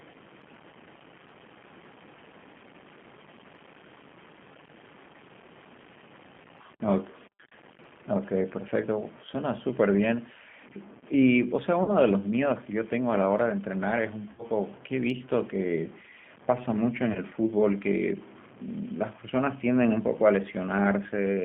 Ok, perfecto. Suena súper bien. Y, o sea, uno de los miedos que yo tengo a la hora de entrenar es un poco que he visto que pasa mucho en el fútbol, que mm, las personas tienden un poco a lesionarse,